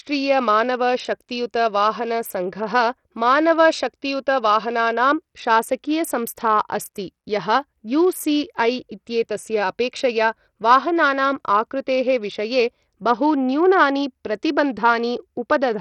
मानव शक्तियुत वाहन सङ्घः मानव शक्तियुत वाहनानां शासकीयसंस्था अस्ति यः यू.सि.ऐ. इत्येतस्य अपेक्षया वाहनानाम् आकृतेः विषये बहुन्यूनानि प्रतिबन्धानि उपदधाति।